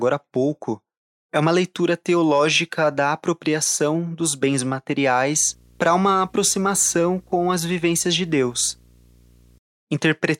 agora há pouco é uma leitura teológica da apropriação dos bens materiais para uma aproximação com as vivências de Deus, interpretando